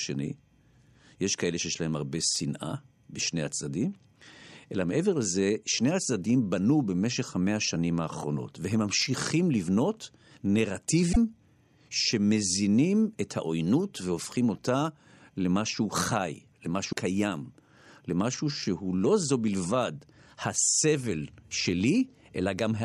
השני, יש כאלה שיש להם הרבה שנאה בשני הצדדים, אלא מעבר לזה, שני הצדדים בנו במשך המאה השנים האחרונות, והם ממשיכים לבנות נרטיבים שמזינים את העוינות והופכים אותה למשהו חי, למשהו קיים, למשהו שהוא לא זו בלבד הסבל שלי, אלא גם